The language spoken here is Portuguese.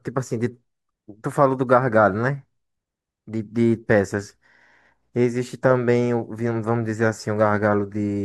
Tipo assim, de, tu falou do gargalo, né? De, de peças. Existe também, o- vi- vamos dizer assim, um gargalo